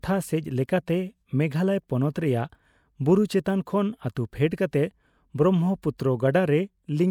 ᱴᱚᱴᱷᱟ ᱥᱮᱡ ᱞᱮᱠᱟ ᱛᱮ ᱢᱮᱜᱷᱟᱞᱚᱭ ᱯᱚᱱᱚᱛ ᱨᱮᱭᱟᱜ ᱵᱩᱨᱩ ᱪᱮᱛᱟᱱ ᱠᱷᱚᱱ ᱟᱹᱛᱩ ᱯᱷᱮᱰ ᱠᱟᱛᱮ ᱵᱨᱟᱦᱢᱚ ᱯᱩᱛᱨᱚ ᱜᱟᱰᱟ ᱨᱮ